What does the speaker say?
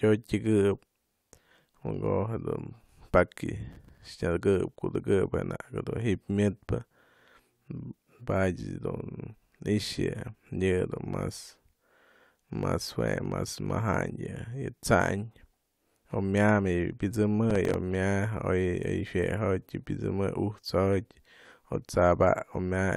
tyëkë'ëp në ko'o jedun pakia nyadëkëp kudëkep je na'ak dun ji'ib myëdpë pa'adyë dun i'ix yë dun mas jue mas majandyë yë tsa'andë omya mëj yë pyasëmëy omya oy jue jo'oty ujt'sotë o t'sabak omya